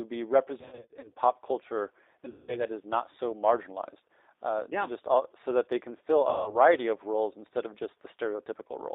be represented in pop culture in that is not so marginalized. Uh, yeah. Just all, so that they can fill a variety of roles instead of just the stereotypical role.